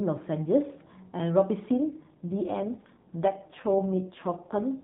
Lozenges and Robitussin D M Dextromethorphan